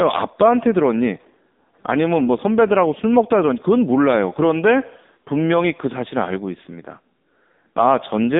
아빠한테 들었니? 아니면 뭐 선배들하고 술 먹다 들었니? 그건 몰라요. 그런데 분명히 그 사실을 알고 있습니다. 아, 전쟁을